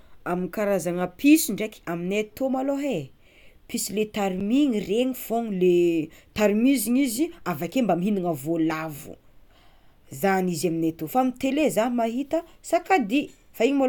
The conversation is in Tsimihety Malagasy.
Amin'ny karazagna piso ndraiky aminay tô malôha e piso le tariminy regny fôgna tarimizina izy avakeo mba mihignagna voalavo, zany izy aminay tô fa amy tele zah mahita saka dia fa igny